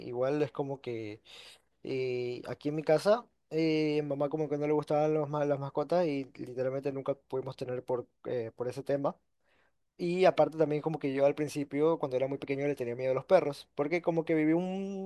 igual es como que eh, aquí en mi casa, eh, mamá como que no le gustaban los ma- las mascotas y literalmente nunca pudimos tener por, eh, por ese tema. Y aparte también como que yo al principio, cuando era muy pequeño, le tenía miedo a los perros, porque como que viví un